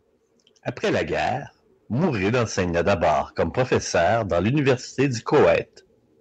Après la guerre, Mourid enseigna d'abord comme professeur dans l'université du Koweït.